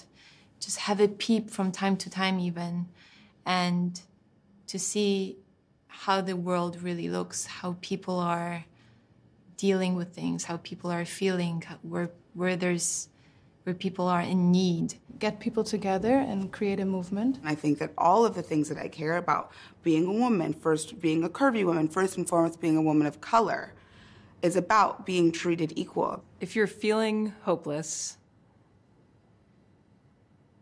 Just have a peep from time to time, even, and to see how the world really looks, how people are dealing with things, how people are feeling, where, where there's where people are in need. Get people together and create a movement. I think that all of the things that I care about, being a woman, first being a curvy woman, first and foremost being a woman of color, is about being treated equal. If you're feeling hopeless,